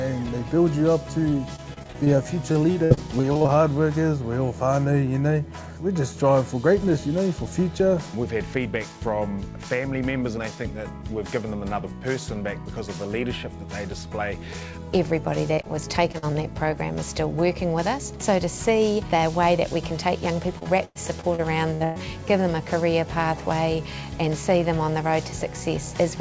and they build you up to be a future leader. We're all hard workers, we're all whānau, eh, you know. We just strive for greatness, you know, for future. We've had feedback from family members and I think that we've given them another person back because of the leadership that they display. Everybody that was taken on that program is still working with us. So to see the way that we can take young people, wrap the support around them, give them a career pathway and see them on the road to success is